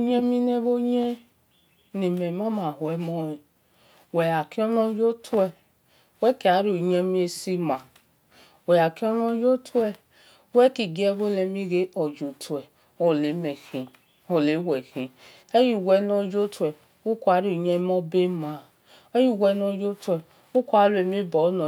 nebho yen ni mhe mama huemolen wel gha kie no yotue wel kil gha yi uyemie si ma wel gha ghale ono yotue wel kii gie bho len wel oyotue owe khi elu we noyotue okue gha yi iyembebe ma eyuwe nor yotue okue gha yi kheko